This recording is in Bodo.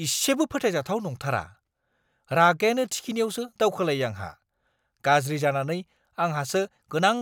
इसेबो फोथायजाथाव नांथारा, रागायानो थिखिनियावसो दावखोलायो आंहा। गाज्रि जानानै आंहासो गोनांथार